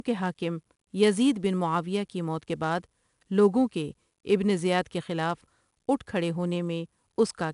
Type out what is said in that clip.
کے حاکم یزید بن معاویہ کی موت کے بعد لوگوں کے ابن زیاد کے خلاف اٹھ کھڑے ہونے میں اس کا